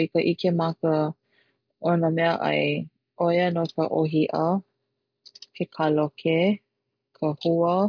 i ka ʻike maka ona meaʻai ʻoia no ka ʻohiʻa, ke kaloke, ka hua,